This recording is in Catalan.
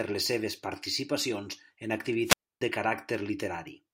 per les seves participacions en activitats de caràcter literari.